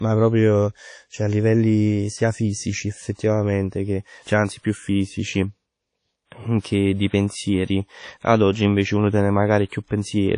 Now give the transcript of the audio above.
Ma proprio, ceh a livelli sia fisici effettivamente, ceh anzi più fisici che di pensieri. Ad oggi uno magari ten chiù pensier.